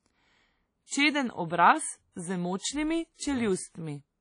Čeden obraz z močnimi čeljustmi.